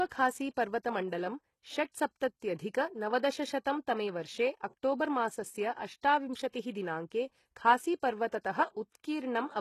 पूर्वखासीपर्वतमण्डलं षट्सप्तत्यधिक नवदशशतं तमे वर्षे अक्टोबर् मासस्य अष्टाविंशतिः दिनाङ्के खासीपर्वततः उत्कीर्णम्